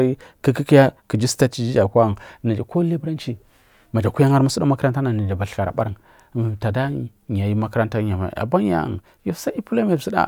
naja asuni stage ku dugari a naja ku leburanchi maza kuragari musudaguri makudana tada nayu makaranta abnya yu, ama saiyi upolayin zuda